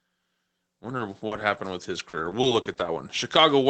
Wonder what happened with his career. We'll look at that one. Chicago